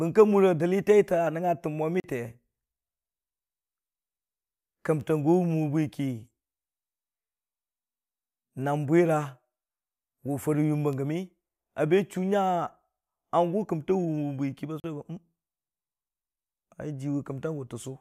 bəng kə amura dəllitaita nəngnga tən mwanii te, kamtang gʊ a wʊmmən- wʊmmən bwi ki naam bwira wʊ farə yom ba gəmmi a be chuu nya hangʊ kəmta wʊmən- wʊman bwi ki, kə ba sʊwe go eh wʊ jiiwi kəmtang gʊ tɨsʊ